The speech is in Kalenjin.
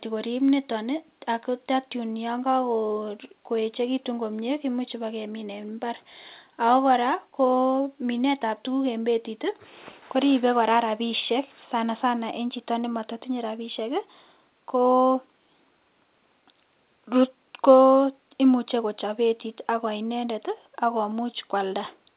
niton tun yakago echekitunbkomie imuch kemin en imbar ako koraa ko Minet ab tuguk en betit koribe koraa rabishek sanasana en Chito nematatinye rabishek ko imuche kochap betit akoinendet akomuche kwalda